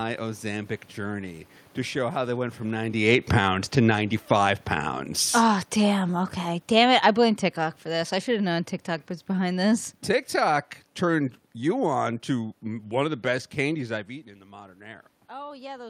Ozempic journey to show how they went from 98 pounds to 95 pounds. Oh, damn. Okay. Damn it. I blame TikTok for this. I should have known TikTok was behind this. TikTok turned you on to one of the best candies I've eaten in the modern era. Oh, yeah. Those